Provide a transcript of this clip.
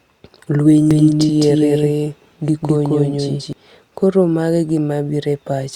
lweny nitiere gikonyo ji. Koro mago e gima bire pacha.